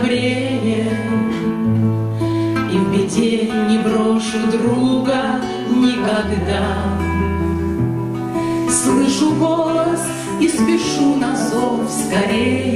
добрее. И в беде не брошу друга никогда. Слышу голос и спешу на зов скорее.